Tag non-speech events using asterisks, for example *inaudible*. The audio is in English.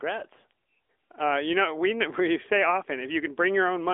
congrats. Uh, you know, we, *laughs* we say often if you can bring your own